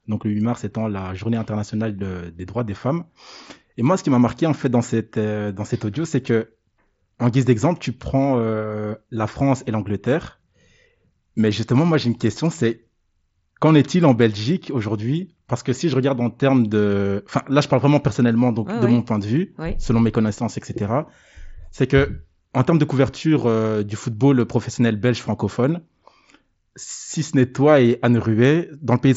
donc le 8 mars étant la journée internationale des droits des femmes. Et moi, ce qui m'a marqué en fait dans cette dans cet audio, c'est que en guise d'exemple, tu prends la France et l'Angleterre, mais justement, moi, j'ai une question, c'est qu'en est-il en Belgique aujourd'hui Parce que si je regarde en termes de... Enfin, là, je parle vraiment personnellement, donc ah de mon point de vue, selon mes connaissances, etc. C'est que, en termes de couverture euh, du football professionnel belge francophone, si ce n'est toi et Anne Ruet, dans le paysage